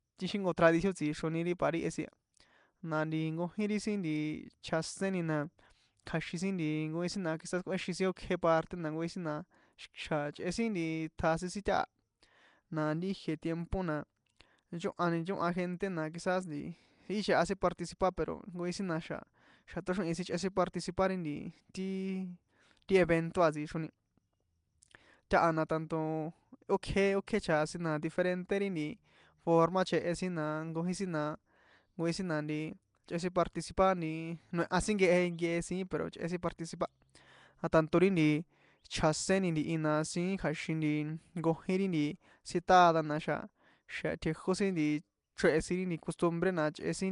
jnko tradicio tsixroni ri pari jehe sin na nti nkojin ri sin nti chjaséni na kja̱xin sin nti nkojin sin quizás kꞌuéxin ókje parte na nkojin sin xa̱ chꞌe sin tjasin sin taha na jie tiempo na nchóhani nchóhan gente na quizás í chꞌe sin participar pero nkojin sin na̱xa̱ xa tóxrihin sichꞌe sin participar ti evento a tsixroni taha na tanto ókje ókje chjasin na diferente ri nti forma chehe sin na nkojin si na nkojin na ichꞌe sin participar nti noeha sin nkehe nkehe siín pero ichꞌe sin participar tanto chjaséni ntihi na siín nkojin ri sin tada na̱xa̱ tjejó sin chréhe̱ sin ri costubre na chꞌe sin